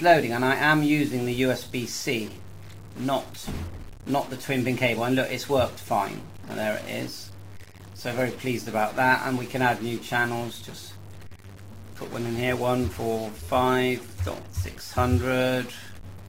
loading and I am using the USB-C, not not the twin pin cable. And look, it's worked fine. And there it is. So very pleased about that. And we can add new channels. Just put one in here, six hundred.